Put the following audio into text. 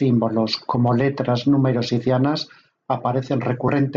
símbolos, como letras, números y dianas, aparecen recurrentemente